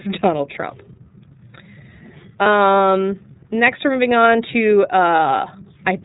Donald Trump. Um, next, we're moving on to uh, I